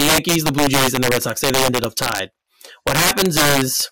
Yankees, the Blue Jays, and the Red Sox, say they ended up tied, what happens is